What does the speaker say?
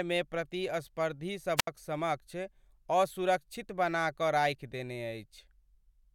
प्रतिस्पर्धीसभक समक्ष असुरक्षित बना कऽ राखि देने अछि।